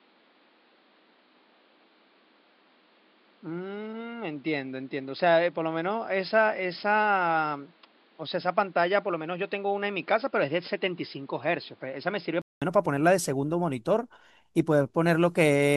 Mm, entiendo, entiendo. O sea, eh, por lo menos esa, esa, o sea, esa pantalla, por lo menos yo tengo una en mi casa, pero es de 75 Hz. pues, esa me sirve por lo menos para ponerla de segundo monitor y poder poner lo que